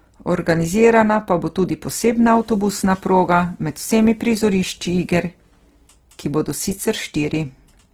Organizirana pa bo tudi posebna avtobusna proga med vsemi prizorišči iger, ki bodo sicer štiri.